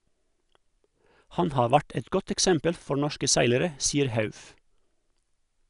Han har vært et godt eksempel for norske seilere , sier Hauff.